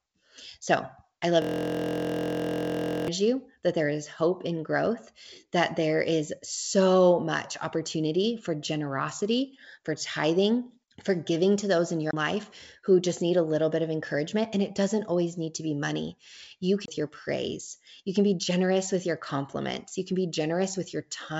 So I love you that there is hope in growth, that there is so much opportunity for generosity, for tithing, for giving to those in your life who just need a little bit of encouragement. And it doesn't always need to be money. You can with your praise, you can be generous with your compliments, you can be generous with your time